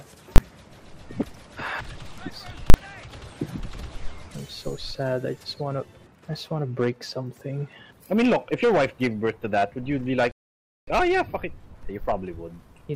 I'm so sad. I just wanna, I just wanna break something. I mean, look, if your wife gave birth to that, would you be like, oh yeah, fuck it? You probably would. He's